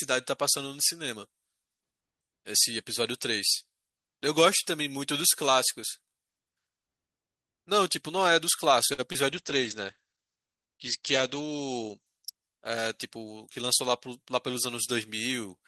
cidade tá passando no cinema esse episódio três Eu gosto também muito dos clássicos. Não, tipo, não é dos clássicos, é o episódio três né? Que, que é do. é, tipo, que lançou lá, pro- lá pelos anos dois mil